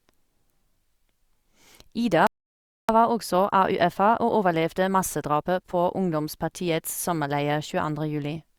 Ida var også AUF-er og overlevde massedrapet på ungdomspartiets sommerleir 22. juli.